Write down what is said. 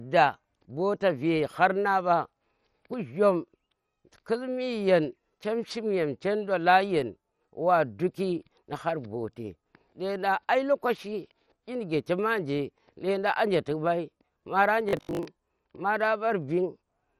ada boba ve har na ɓa ku gjum kismi yeng, chem shiim yeng, chem ndola yeng wa duki ni har bote, lendang ai lokaci inige chema nje lendang anje tik mɓa ai, mari anje tik mu? mari a ɓar bing,